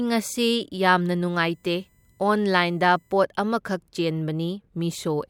ꯉꯁꯤ ꯌꯥꯝꯅ ꯅꯨꯡꯉꯥꯏꯇꯦ, ꯑꯣꯟꯂꯥꯏꯟꯗ ꯄꯣꯠ ꯑꯃꯈꯛ ꯆꯦꯟꯕꯅꯤ ꯃꯤꯁꯣ